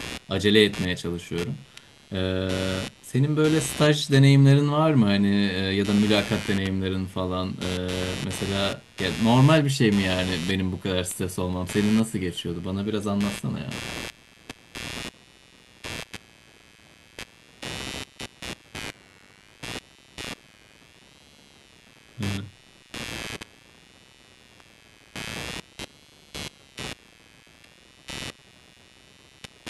acele etmeye çalışıyorum. Ee, senin böyle staj deneyimlerin var mı? Hani e, ya da mülakat deneyimlerin falan. Ee, mesela ya normal bir şey mi yani benim bu kadar stres olmam? Senin nasıl geçiyordu? Bana biraz anlatsana ya. Hı hı.